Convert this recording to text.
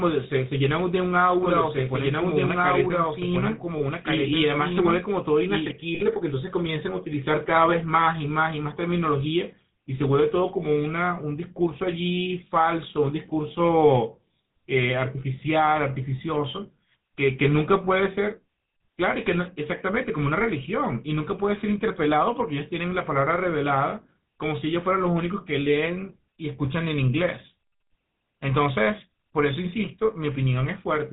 de, se, se llenan de un aura o se ponen como una careta encima y, y además se vuelve como todo inasequible porque entonces comienzan a utilizar cada vez más y más y más terminología y se vuelve todo como una, un discurso allí falso, un discurso eh, artificial, artificioso, que, que nunca puede ser. Claro, y que no- exactamente como una religión, y nunca puede ser interpelado porque ellos tienen la palabra revelada, como si ellos fueran los únicos que leen y escuchan en inglés. Entonces, por eso insisto, mi opinión es fuerte.